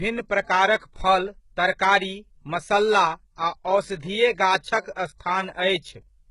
विभिन्न प्रकारक फल, तरकारी, मसल्ला आ औषधीय गाछक स्थान अछि।